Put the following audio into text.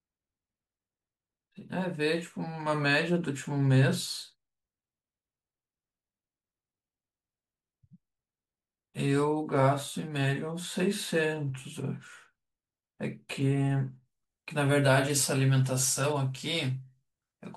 Tipo, é ver, tipo, uma média do último mês. Eu gasto em média uns 600 eu acho. É que, que, na verdade, essa alimentação aqui, eu